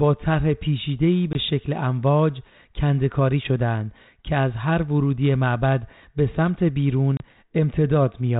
با طرح پیشیدهی به شکل امواج کندکاری شدند که از هر ورودی معبد به سمت بیرون امتداد می